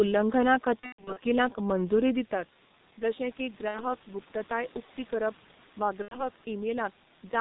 उल्लंघना खातीर वकीलांक मंजूरी दितात, जशे की ग्राहक गुप्तताय उक्ती करप वा ग्राहक ईमेलांक